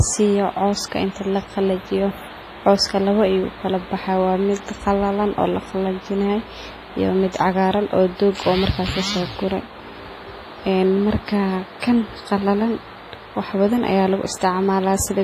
lasiyo cooska inta lagalajiyo, cooska lawa ukalabahaya; waa mid qalalan laqalajinayo iyo mid cagaraan oo doog markas lagasogure. Marka kaan qalalan wax badhan aya lagu isticmalaya sidhaa